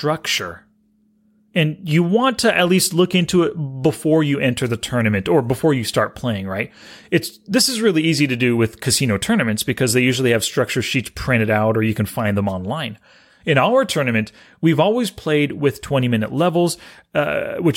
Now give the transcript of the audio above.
structure. And you want to at least look into it before you enter the tournament or before you start playing, right? It's this is really easy to do with casino tournaments because they usually have structure sheets printed out or you can find them online. In our tournament, we've always played with 20 minute levels, uh, which